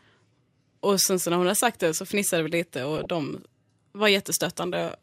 Och sen så när hon hade sagt det så fnissade vi lite och de var jättestöttande